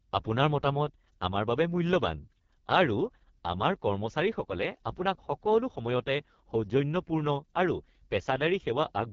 আপোনাৰ মতামত আমাৰ বাবে মূল্যৱান, আৰু আমাৰ কৰ্মচাৰীসকলে আপোনাক সকলো সময়তে সৌজন্যপূৰ্ণ আৰু পেছাদাৰী সেৱা